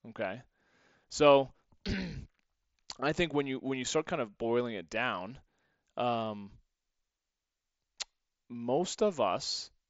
Okay, so I think when you when you start kind of boiling it down, um, most of us